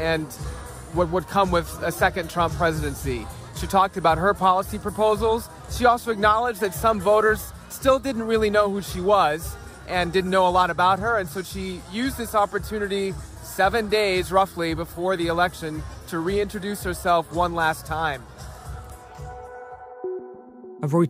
and what would come with a second Trump presidency. She talked about her policy proposals. She also acknowledged that some voters still didn't really know who she was and didn't know a lot about her. And so she used this opportunity seven days roughly before the election to reintroduce herself one last time. A Reuters